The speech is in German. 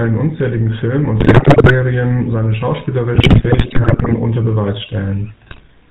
in unzähligen Film- und Fernsehserien seine schauspielerischen Fähigkeiten unter Beweis stellen.